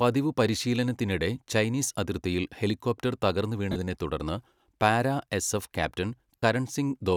പതിവ് പരിശീലനത്തിനിടെ ചൈനീസ് അതിർത്തിയിൽ ഹെലികോപ്റ്റർ തകർന്നുവീണതിനെ തുടർന്ന് para SF captain Karan Singh